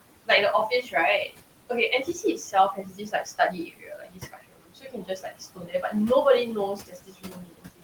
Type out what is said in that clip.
like the office right okay N_T_C itself have this like study area like discussion room so you just like stone there but nobody knows there this room in N_T_C